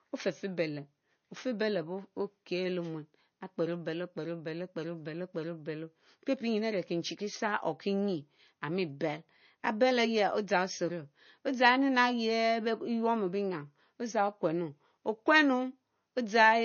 Mfefebeleb, ofeh beles okie ehh lé omuen еkperr obelo Kperobeto kperobelo, Epiepie kinchin the Sam or kué nyierr, amibel; A belo eyeh odzang otsero odzang enena eyehh beh eyuomo benyam odzang oquenu; oquenu odzang